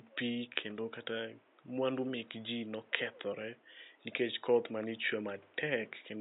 pii kendo kata mwandu mek jii ne nokethore nikech koth mane chwe matek kendo